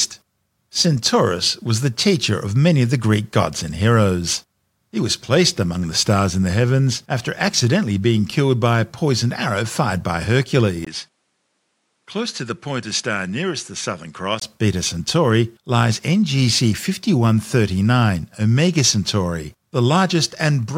Centaurus was the teacher of many of the Greek gods and heroes. He was placed among the stars in the heavens after accidentally being killed by a poisoned arrow fired by Hercules. Close to the pointer star nearest the Southern Cross, Beta Centauri, lies NGC 5139, Omega Centauri, the largest and